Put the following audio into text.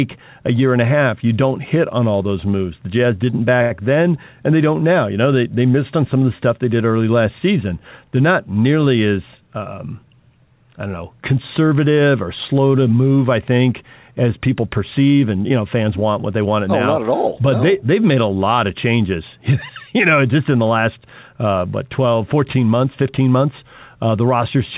a year and a half. You don't hit on all those moves. The Jazz didn't back then, and they don't now. You know, they they missed on some of the stuff they did early last season. They're not nearly as um, I don't know conservative or slow to move. I think as people perceive, and you know, fans want what they want it oh, now. Not at all. But no. they they've made a lot of changes. you know, just in the last uh, what 12, 14 months, fifteen months. Uh, the roster's